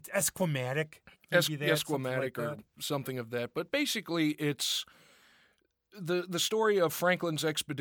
it's Esquimatic es- that, Esquimatic something like or that. something of that but basically it's the the story of Franklin's expedition